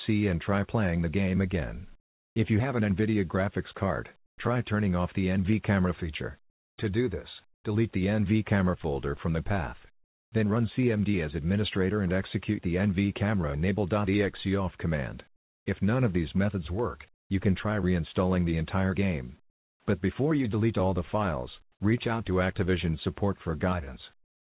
PC and try playing the game again. If you have an NVIDIA graphics card, try turning off the NV camera feature. To do this, Delete the NV camera folder from the path. Then run cmd as administrator and execute the nv camera enable.exe off command. If none of these methods work, you can try reinstalling the entire game. But before you delete all the files, reach out to Activision support for guidance. The